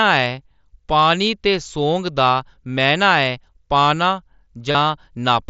ऐ पानी ते सोंग दा मैह्‌‌‌ना ऐ पाना जां